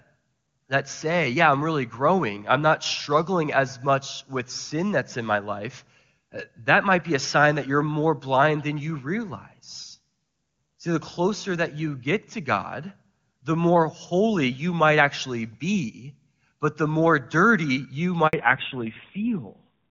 that say, yeah, I'm really growing. I'm not struggling as much with sin that's in my life. Uh, that might be a sign that you're more blind than you realize. See, the closer that you get to God, the more holy you might actually be, but the more dirty you might actually feel.